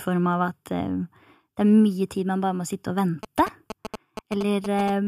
form av at uh, det er mye tid man bare må sitte og vente. Eller